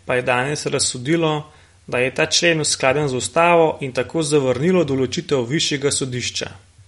pa je danes razsodilo, da je ta člen skladen z ustavo, in tako zavrnilo določitev višjega sodišča.